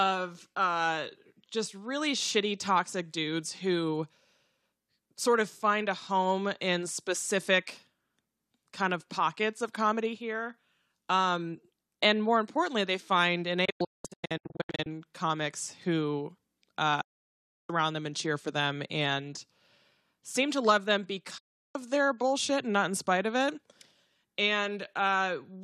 Of uh just really shitty toxic dudes who sort of find a home in specific kind of pockets of comedy here. Um and more importantly, they find enablers in women comics who uh, surround them and cheer for them and seem to love them because of their bullshit and not in spite of it. And uh,